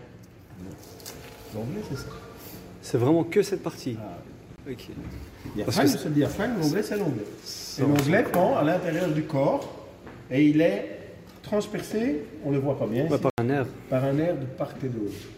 L'onglet, c'est ça. C'est vraiment que cette partie ah. Ok. Diaphragme, c'est le diaphragme, l'onglet, c'est l'onglet. Et l'onglet pend à l'intérieur du corps et il est transpercé, on ne le voit pas bien. Bah, par un nerf. Par un nerf de part et d'autre.